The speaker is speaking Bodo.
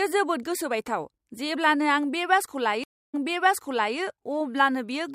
जोबोद गोसो बायथाव! जेब्लानो आं बे बासखौ लायो, अब्लानो बेयो